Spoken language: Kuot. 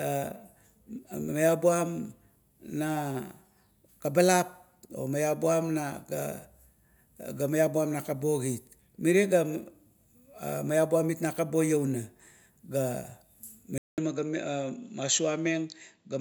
ga maiabum na kabalap omaiabum ga na kapit bokit, mire ga maiabum it nakap bo iouna, ga maionama, ga masuameng, ga